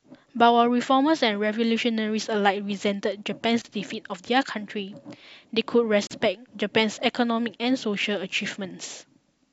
but while reformers and revolutionaries alike resented Japan's defeat of their country they could respect Japan's economic and social achievements